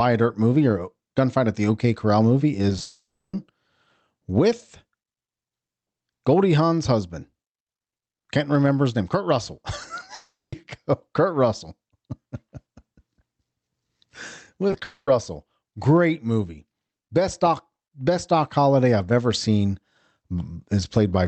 Earp movie or Gunfight at the OK Corral movie is with Goldie Hawn's husband. Can't remember his name. Kurt Russell. you go. Kurt Russell. with Russell. Great movie. Best doc best Doc Holliday I've ever seen mm, is played by